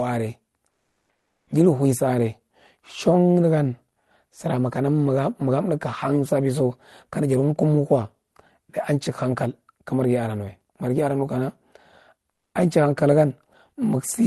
are jiri huwibah are shan negam sira ma kanu makana ja ka thih ka han gambiso kana jati kunga ko ja daye amchukhankal ka murgha aman anuwa, marghi argan nukana maya